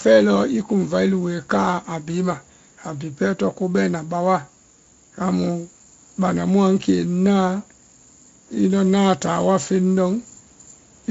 fɛe lɔɔ i kuŋ vai luwoe kaa a bii ma, a bhi pɛɛ tɔŋ ko bɛna bawa, amu banda mu a ŋ kee ŋnaã i lɔ ŋna a táa woa feŋ, i